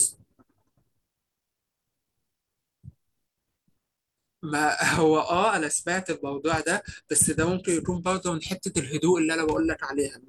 بس ما هو اه انا سمعت الموضوع ده بس ده ممكن يكون برضه من حته الهدوء اللي انا بقول لك عليها ان